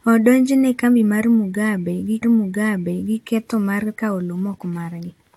Odonjne Kambi mar Mugabe gi ketho mar kawo lowo ma ok margi.